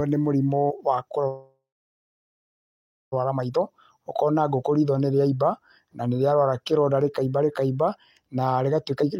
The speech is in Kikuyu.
nĩ mũrimo wa kũrwara maitho, ũkona ngũkũ ritho nĩrĩaimba na nĩriarwara kĩronda rĩkaimba rĩkaimba na rĩgatuĩka